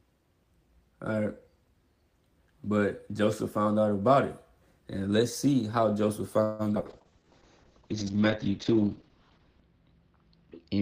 Alright. But Joseph found out about it. And let's see how Joseph found out. This is Matthew 2